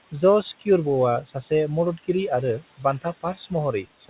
ज'स क्यूर्भ'आ सासे मददगिरि आरो बान्था पार्स महरै